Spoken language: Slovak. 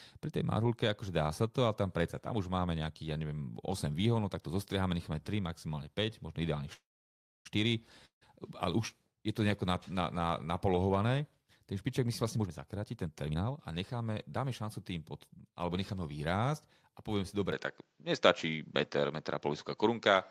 Pri tej marhulke akože dá sa to, ale tam predsa, tam už máme nejaký, ja neviem, 8 výhonov, no tak to zostriháme, necháme 3, maximálne 5, možno ideálne 4, ale už je to nejako na, na, na, ten špičak my si vlastne môžeme zakrátiť, ten terminál a necháme, dáme šancu tým, pod, alebo necháme ho vyrásť a poviem si, dobre, tak nestačí meter, metra pol vysoká korunka,